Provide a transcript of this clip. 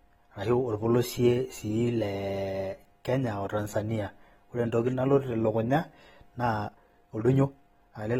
ashu orpolosie si le Kenya o Tanzania. Ore entoki nalotu telukunya, naa oldonyo ele